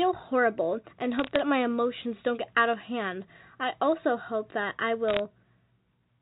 horrible and hope that my emotions don't get out of hand. I also hope that I will